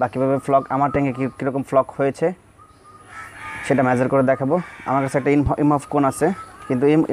বা কীভাবে ফ্লক আমার ট্যাঙ্কে কী কীরকম ফ্লক হয়েছে সেটা মেজার করে দেখাবো আমার কাছে একটা ইমহফ কোন আছে কিন্তু